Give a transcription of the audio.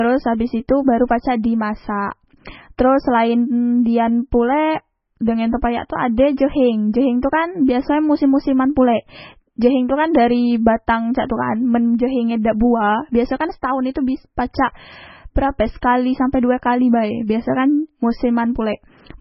teros abes itu baru pacak di masak teros selaen dian pulek dengen pepayak tu ade jeheng jeheng tu kan biasoe musim musim an pulek jeheng tu kan dari batang cak tu kan men jeheng e dak buah biaso kan setaon itu pacak berape sekali sampe due kali bae biaso kan moseman pulek